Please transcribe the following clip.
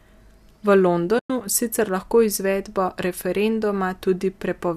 V Londonu sicer lahko izvedbo referenduma tudi